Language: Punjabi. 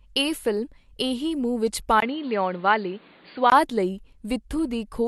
ਇਹ ਫ਼ਿਲਮ ਏਹੀ ਮੂੰਹ ਵਿੱਚ ਪਾਣੀ ਲਿਆਉਣ ਵਾਲੇ ਸੁਆਦ ਲਈ ਵਿਥੂ ਦੀ